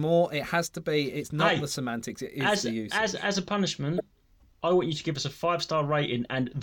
more. It has to be. It's not hey, the semantics. It is as, the use. As as a punishment, I want you to give us a five star rating and the